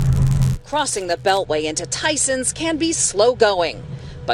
Crossing the Beltway into Tysons can be slow going. But